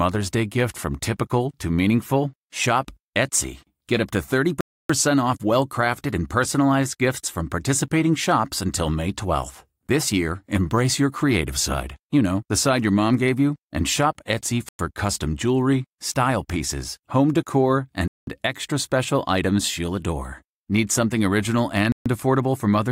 Mother's Day gift from typical to meaningful? Shop Etsy. Get up to 30% off well crafted and personalized gifts from participating shops until May 12th. This year, embrace your creative side. You know, the side your mom gave you, and shop Etsy for custom jewelry, style pieces, home decor, and extra special items she'll adore. Need something original and affordable for Mother's